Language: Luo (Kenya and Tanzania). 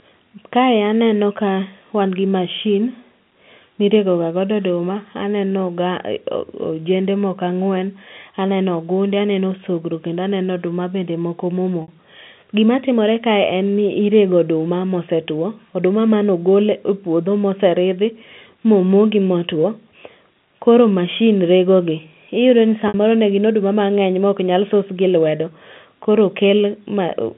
Kae aneno ka wan gi mashin mi irego ga godo oduma, aneno Oganda, ojende moko ang'wen, aneno ogunde, aneno osogro, aneno bende oduma moko ma omoo. Gi ma timre kae en ni irege oduma ma osetuo, oduma ma ne ogol e puodho ma oseridhi momoo gi ma otwo koro mashin rego gi. Iyudo ni sa moro ne gin oduma mang'eny ma ok nyal sus gi lwedo. Koro okel